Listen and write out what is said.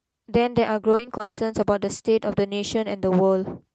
then there are growing concerns about the state of the nation and the world